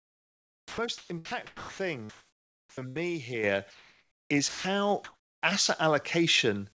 The most impactful thing for me here is how asset allocation